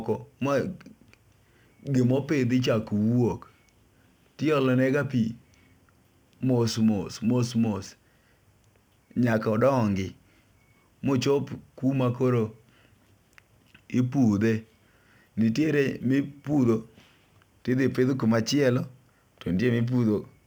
moko ma gimopithi chak wuok to iholonegiga pi mos mos mos mos nyaka ondongi mochop kuma koro iputhe, nitiere ma iputho ma ithi pitho kumachielo to nitiere ma iputho